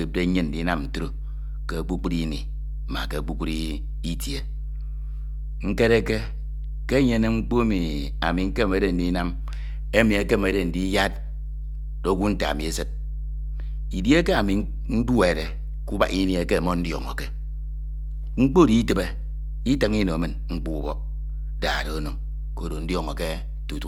nnyin ndinam ntro ke kpupru ini ma ke kphkpuru itie nkereke ke enyene mkpo emi ami nkemede ndynam emi ekemede ndiyed owu nte ami esid idieke ami nduede kubak ini eke me ndiọñọke, mkpo oro iti e utiñ ino inñi mkpo ubọk daha do no inñ koro ndiọñọke tutu